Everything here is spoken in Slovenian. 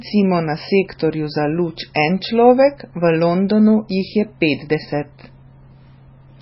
recimo na sektorju za luč en človek, v Londonu jih je petdeset.